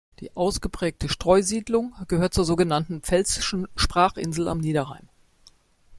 Die ausgeprägte Streusiedlung gehört zur sogenannten pfälzischen Sprachinsel am Niederrhein.